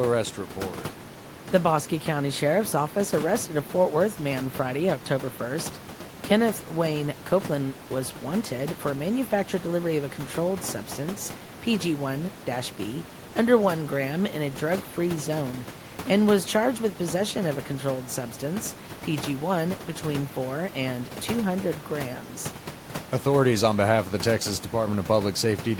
arrest report. The Bosque County Sheriff's Office arrested a Fort Worth man Friday, October 1st. Kenneth Wayne Copeland was wanted for manufactured delivery of a controlled substance, PG1 B, under 1 gram in a drug free zone, and was charged with possession of a controlled substance, PG1, between 4 and 200 grams. Authorities on behalf of the Texas Department of Public Safety